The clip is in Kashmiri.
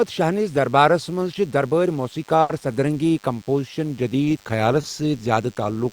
شاہ نِس دربارَس منٛز چھِ دربٲرۍ موسیقار سدرنگٕنۍ کمپوزیشن جدیٖد خیالَس سۭتۍ زِیٛادٕ تعلُق